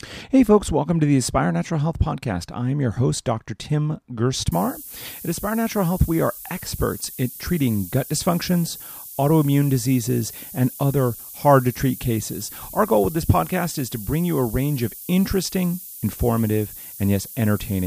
Hey, folks, welcome to the Aspire Natural Health Podcast. I'm your host, Dr. Tim Gerstmar. At Aspire Natural Health, we are experts at treating gut dysfunctions, autoimmune diseases, and other hard to treat cases. Our goal with this podcast is to bring you a range of interesting, informative, and yes, entertaining